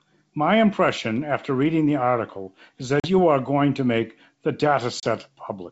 My impression after reading the article is that you are going to make the dataset public.